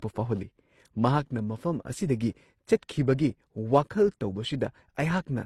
ꯐꯥꯎꯍꯜꯂꯤ; ꯃꯍꯥꯛꯅ ꯃꯐꯝ ꯑꯁꯤꯗꯒꯤ ꯆꯠꯈꯤꯕꯒꯤ ꯋꯥꯈꯜ ꯇꯧꯕꯁꯤꯗ ꯑꯩꯍꯥꯛꯅ